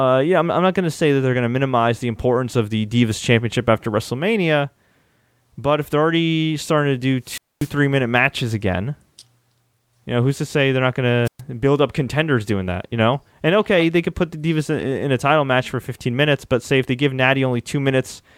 yeah, I'm, I'm not going to say that they're going to minimize the importance of the Divas Championship after WrestleMania, but if they're already starting to do three minute matches again, you know, who's to say they're not going to build up contenders doing that? You know, and okay, they could put the Divas in, in a title match for 15 minutes, but say if they give Natty only two minutes